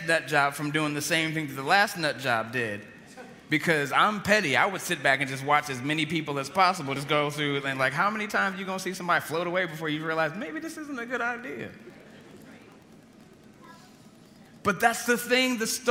nut job from doing the same thing that the last nut job did. Because I'm petty, I would sit back and just watch as many people as possible just go through and like, how many times you gonna see somebody float away before you realize maybe this isn't a good idea? But that's the thing the